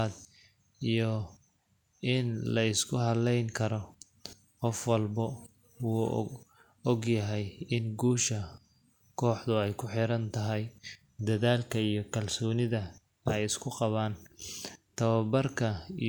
iyo in la isku halleyn karo qof walba wuu ogyahay in guusha kooxdu ku xiran tahay dadaalka iyo kalsoonida ay isku qabaan. Tababarka